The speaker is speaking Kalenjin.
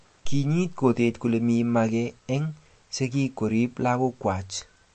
kiinyit kotet kole mi mage eng sikik koriib lakokwach